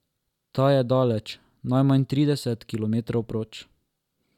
Ta je daleč, najmanj trideset kilometrov proč.